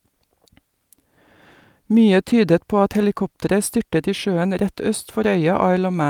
Mye tydet på at helikopteret styrtet i sjøen rett øst for øya Isle of